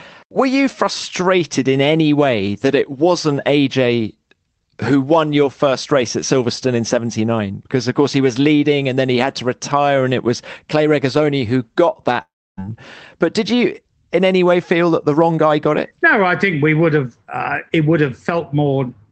were you frustrated in any way that it wasn't AJ who won your first race at Silverstone in 79? Because, of course, he was leading and then he had to retire, and it was Clay Regazzoni who got that win. But did you in any way feel that the wrong guy got it? No, I think we would have, uh, it would have felt more